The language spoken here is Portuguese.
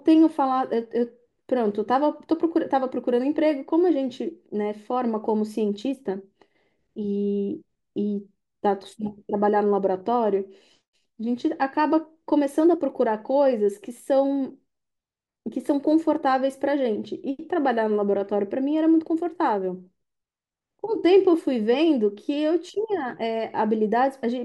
tenho falado, eu, eu- pronto, eu tava, tô procura, tava procurando emprego, como a gente, né, forma como cientista e, e tá acostumado a trabalhar no laboratório, a gente acaba começando a procurar coisas que são que são confortáveis para a gente. E trabalhar no laboratório para mim era muito confortável. Com o tempo eu fui vendo que eu tinha é, habilidades, a gente,